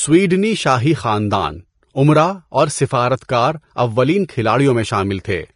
سویڈنی شاہی خاندان، امراء اور سفارت کار اولین کھلاڑیوں میں شامل تھے۔